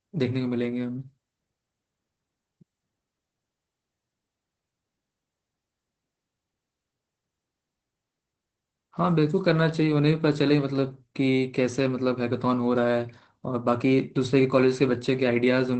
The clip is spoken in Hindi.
देखने को मिलेंगे हमें हाँ बिल्कुल करना चाहिए उन्हें भी पता चले मतलब कि कैसे मतलब हैकाथॉन हो रहा है और बाकी दूसरे के कॉलेज के बच्चे के आइडियाज़